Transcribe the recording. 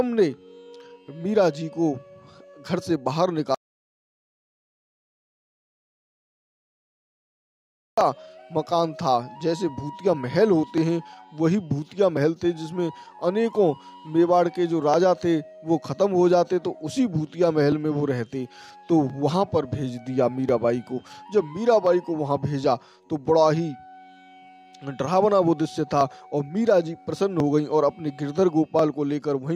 ने मीरा जी को घर से बाहर निकाल भूतिया मकान था जैसे भूतिया महल होते हैं वही भूतिया महल थे जिसमें अनेकों मेवाड़ के जो राजा थे वो ख़त्म हो जाते तो उसी भूतिया महल में वो रहते तो वहाँ पर भेज दिया मीराबाई को जब मीराबाई को वहाँ भेजा तो बड़ा ही डरावना वो दृश्य था और मीरा जी प्रसन्न हो गई और अपने गिरधर गोपाल को लेकर वहीं